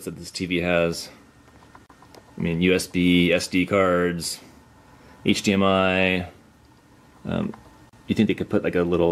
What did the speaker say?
that this TV has, I mean USB, SD cards, HDMI, um, you think they could put like a little,